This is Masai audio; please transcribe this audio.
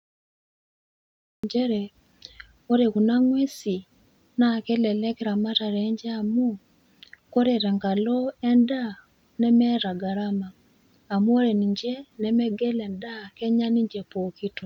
nchere ore kuna ng'uesi, naa kelelek ramatare enche amu, ore tenkalo edaa nemeeta gharama aamu ore ninche nemegel edaa kenya ninche pooki